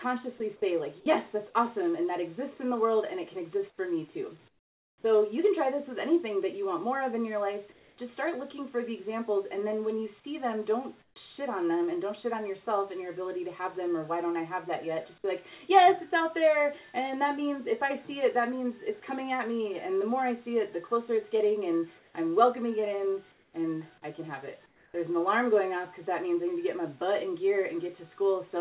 consciously say like, "Yes, that's awesome and that exists in the world and it can exist for me too." So you can try this with anything that you want more of in your life. Just start looking for the examples, and then when you see them, don't shit on them and don't shit on yourself and your ability to have them or why don't I have that yet? Just be like, yes, it's out there, and that means if I see it, that means it's coming at me, and the more I see it, the closer it's getting, and I'm welcoming it in, and I can have it. There's an alarm going off because that means I need to get my butt in gear and get to school.